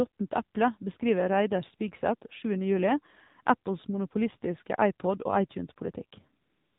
råttent eple" beskriver Reidar Spigseth 7. juli Apples monopolistiske iPod- og iTunes-politikk.